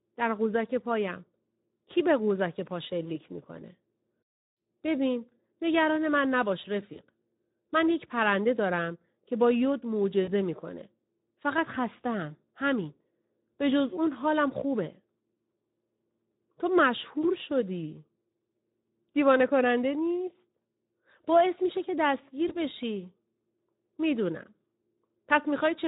در قوزک پایم. کی به قوزک پا شلیک میکنه؟ ببین نگران من نباش رفیق. من یک پرنده دارم که با یود معجزه میکنه. فقط خستم. همین. به جز اون حالم خوبه. تو مشهور شدی. دیوانه کننده نیست؟ باعث میشه که دستگیر بشی. میدونم. پس میخوای چه